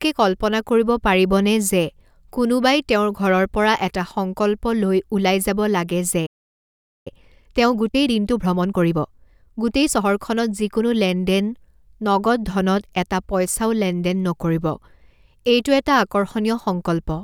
কল্পনা কৰিব পাৰিবনে যে কোনোবাই তেওঁৰ ঘৰৰ পৰা এটা সংকল্প লৈ ওলাই যাব লাগে যে তেওঁ গোটেই দিনটো ভ্ৰমণ কৰিব, গোটেই চহৰখনত যিকোনো লেনদেন, নগদ ধনত এটা পইচাও লেনদেন নকৰিব এইটো এটা আকৰ্ষণীয় সংকল্প।